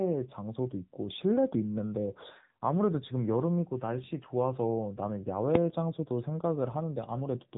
장소도 있고 실내도 있는데 아무래도 지금 여름이고 날씨 좋아서 나는 야외 장소도 생각을 하는데 아무래도 또